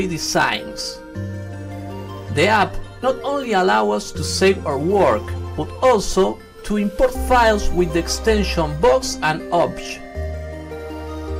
designs. The app not only allows us to save our work, but also to import files with the extension vox and obj.